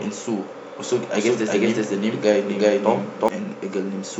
and Sue also I guess that's the name the guy name Tom and a girl name Sue